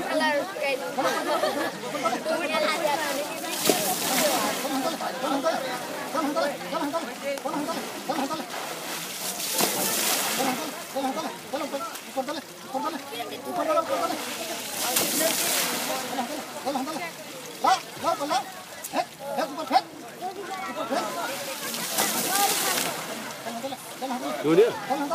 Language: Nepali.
पेट